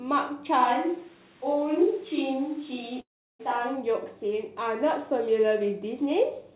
Mark Chan Oon Jin Gee Tan Yeok Seong are not familiar with these names